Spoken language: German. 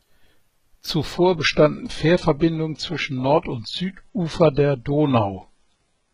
Zuvor bestanden Fährverbindungen zwischen Nord- und Südufer der Donau.